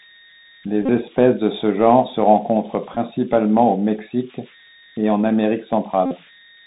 Les espèces de ce genre se rencontrent principalement au Mexique et en Amérique centrale.